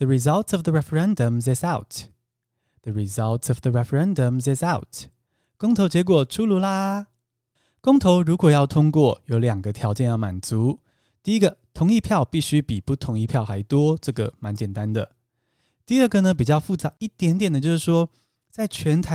The result of the referendum s is out。The result of the referendum s is out。公投结果出炉啦！公投如果要通过，有两个条件要满足。第一个，同意票必须比不同意票还多，这个蛮简单的。第二个呢，比较复杂一点点的就是说，在全台